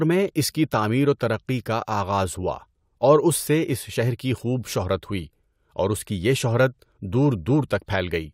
میں اس کی تعمیر و ترقی کا آغاز ہوا اور اس سے اس شہر کی خوب شہرت ہوٸی اور اس کی یہ شہرت دور دور تک پھیل گئی۔